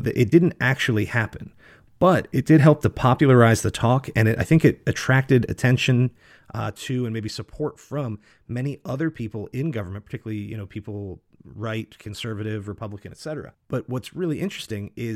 it didn't actually happen but it did help to popularize the talk, and it, I think it attracted attention uh, to and maybe support from many other people in government, particularly you know people right, conservative, Republican, etc. But what's really interesting is